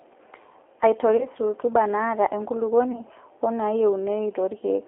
Aitoris rutuba naata enkulukuoni wenayieunoyu toorkiek.